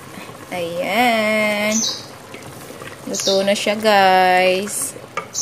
Ayan. Luto na siya, guys.